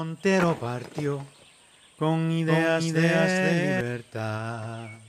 Montero partió con ideas de libertad.